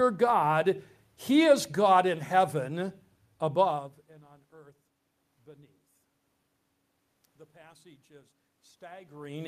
your God, he is God in heaven above and on earth beneath. The passage is staggering